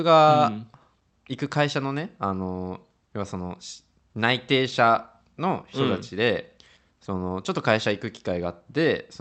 が行く会社のね、うん、あの要はその内定者の人たちで、うん、そのちょっと会社行く機会があってそ